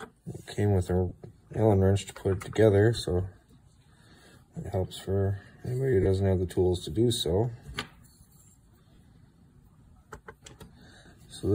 came with a Allen wrench to put it together, so it helps for anybody who doesn't have the tools to do so. So